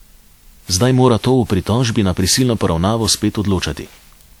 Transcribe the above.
Zdaj mora to o pritožbi na prisilno poravnavo spet odločati.